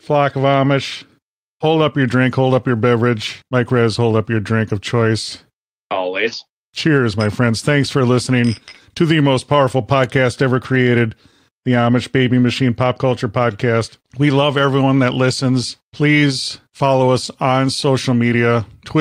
Flock of Amish. Hold up your drink, hold up your beverage. Mike Rez, hold up your drink of choice. Always. Cheers, my friends. Thanks for listening to the most powerful podcast ever created, the Amish Baby Machine Pop Culture Podcast. We love everyone that listens. Please follow us on social media